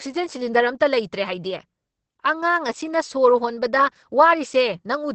Oxygen cylinder ꯑꯃꯠꯇ ꯂꯩꯇ꯭ꯔꯦ ꯍꯥꯏꯗꯤ? ꯑꯉꯥꯡ ꯑꯁꯤꯅ ꯁꯣꯔ ꯍꯣꯟꯕꯗ ꯋꯥꯔꯤꯁꯦ ꯅꯪ